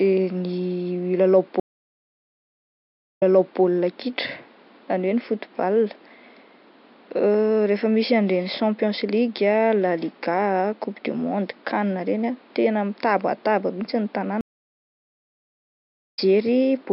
de ny lalao baolina kitra izany hoe ny football, rehefa misy an-dreny champions Ligue ah, Laliga ah, coup du monde ,CAN reny ah tena mitabataba mihintsy ny tanana mijery